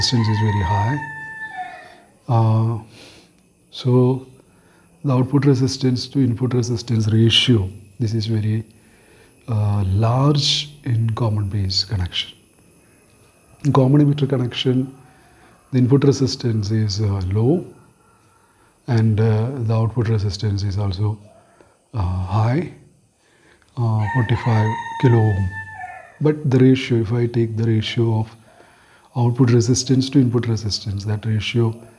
resistance is very high. Uh, so the output resistance to input resistance ratio, this is very large in common base connection. common emitter connection, the input resistance is uh, low and uh, the output resistance is also uh, high, uh, 45 kilo ohm. But the ratio, if I take the ratio of output resistance to input resistance, that ratio